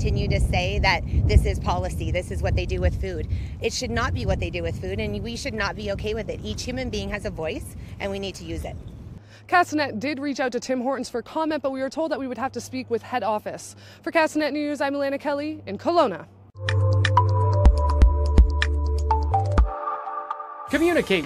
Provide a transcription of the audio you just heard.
to say that this is policy, this is what they do with food. It should not be what they do with food, and we should not be okay with it. Each human being has a voice, and we need to use it. Castanet did reach out to Tim Hortons for comment, but we were told that we would have to speak with head office. For Castanet News, I'm Alanna Kelly in Kelowna. Communicate